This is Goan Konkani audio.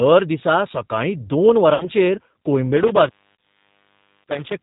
दर दिसा सकाळीं दोन वरांचेर कोयम्बेडू